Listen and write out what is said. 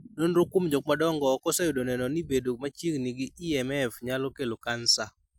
Nonro kuom jokmadongo ok oseyudo neno ni bedo machiegni gi EMF nyalo kelo kansa.